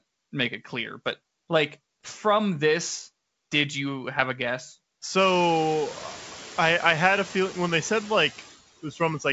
to make it clear. But like from this, did you have a guess? So I I had a feeling when they said like it was from. It's